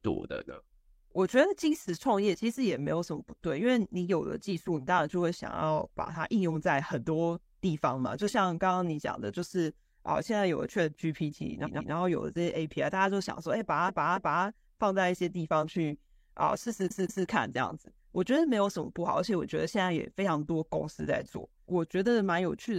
躲的呢？我觉得金石创业其实也没有什么不对，因为你有了技术，你当然就会想要把它应用在很多地方嘛。就像刚刚你讲的，就是啊，现在有了确 GPT，然后有了这些 A P I，大家就想说，哎，把它放在一些地方去啊，试试看这样子。我觉得没有什么不好，而且我觉得现在也非常多公司在做。我觉得蛮有趣